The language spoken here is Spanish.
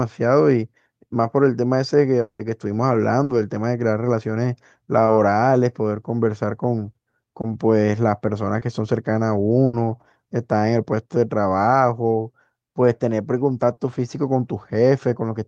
demasiado y más por el tema ese de que, que estuvimos hablando, el tema de crear relaciones laborales, poder conversar con, con pues las personas que son cercanas a uno, están en el puesto de trabajo, pues tener pre- contacto físico con tu jefe, con los que